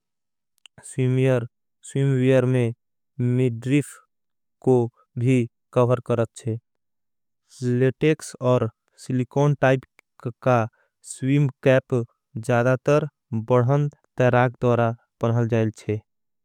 Swim wear. में midriff को भी कबर करत चे लेटेक्स और सिलिकोन। टाइप का स्वीम कैप जादातर बढ़न तैराक दोरा पेनल जाएच्छे।